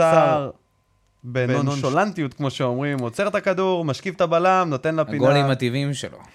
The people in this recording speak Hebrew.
סער בנונשולנטיות, כמו שאומרים, עוצר את הכדור, משכיב את הבלם, נותן לפינה. הגולים הטבעיים שלו.